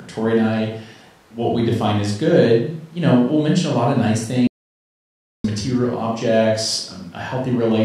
Tori and I, what we define as good, you know, we'll mention a lot of nice things. material objects, a, um, a healthy